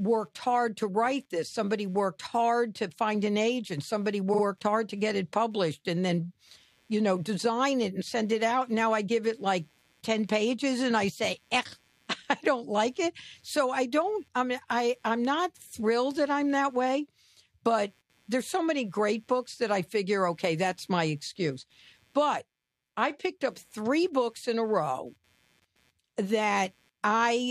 worked hard to write this. Somebody worked hard to find an agent. Somebody worked hard to get it published and then, you know, design it and send it out. Now I give it like 10 pages and I say, I don't like it. So I don't. I mean, I I'm not thrilled that I'm that way, but there's so many great books that I figure, okay, that's my excuse. But I picked up three books in a row that I